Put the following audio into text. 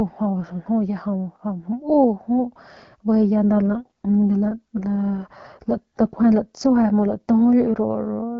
nju ya mjau muu jut bijiy ya nda la la la latsueje latujuly ru